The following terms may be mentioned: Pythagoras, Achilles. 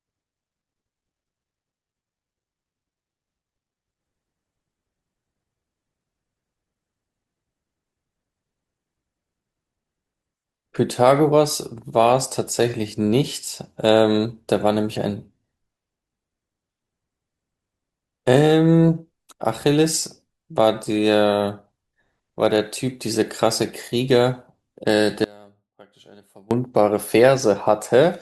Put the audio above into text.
Pythagoras war es tatsächlich nicht. Ähm, der war nämlich ein Ähm, Achilles war der, war der Typ, dieser krasse Krieger, äh, verwundbare Ferse hatte.